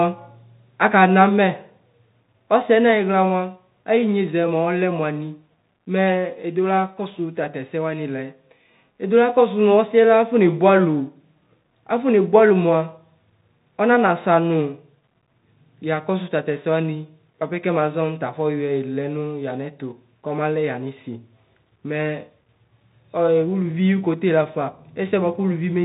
akana mɛ ɔsiɛ nayixla mɛ ayinyezɛ ɔlɛ mʋani mɛ edola kɔsʋ nʋ tatɛsɛ wani ayixla, edola kɔsʋ ɔsiɛla afɔnebʋalʋ afɔnebʋalʋ mʋa ɔnana sanʋ yakɔsʋ tatɛsɛ wani bʋapɛ kɛmazɔnʋ tafɔyɔɛlɛ mʋ yanɛtɔ kʋmalɛ yanisi mɛ ʋʋyʋvi ayʋ kote lafa. Ɛsɛ bʋakʋ ʋlʋvi